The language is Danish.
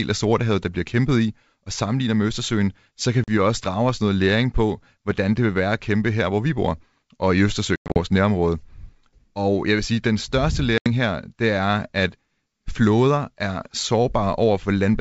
del af Sortehavet, der bliver kæmpet i, og sammenligner med Østersøen, så kan vi også drage os noget læring på, hvordan det vil være at kæmpe her, hvor vi bor og i Østersøen af vores nærområde. Og jeg vil sige, at den største læring her, det er, at flåder er sårbare over for